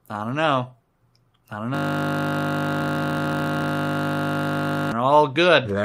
I don't know. I don't know. they're all good. There